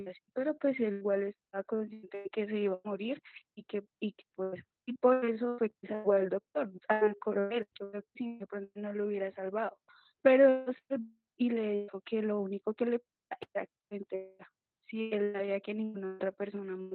así, pero pues él igual estaba consciente de que se iba a morir y que, y que pues y por eso fue que salvó al doctor, al coronel, que si de pronto no lo hubiera salvado, pero y le dijo que lo único que le era si él sabía que ninguna otra persona lo